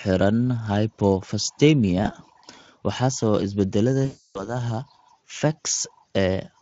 xiran hypophosphatemia (XLH) waxaa sababa isbeddellada hidda-wadaha PHEX ee